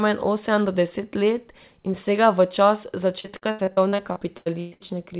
najmanj osem do deset let in sega v čas začetka svetovne kapitalistične